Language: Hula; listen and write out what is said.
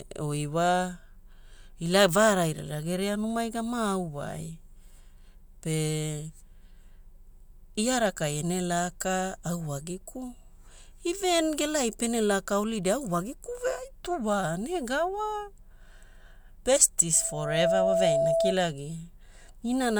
oi wa ila varaira ila geria numai gamauwai. Pe ia rakai ene laka, au wagiku. Even gelai pene laka holiday au wagiku vea, ai two wa negawa, besties forever, waveaina ana kilagia. Inana